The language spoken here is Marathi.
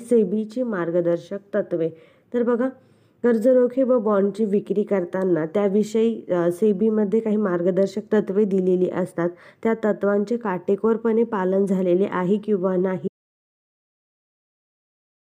सेबीची मार्गदर्शक तत्वे तर बघा कर्जरोखे व बॉन्डची विक्री करताना त्याविषयी सेबीमध्ये काही मार्गदर्शक तत्वे दिलेली असतात त्या तत्वांचे काटेकोरपणे पालन झालेले आहे किंवा नाही पाहिजे